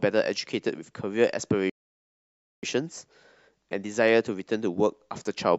better educated with career aspirations and desire to return to work after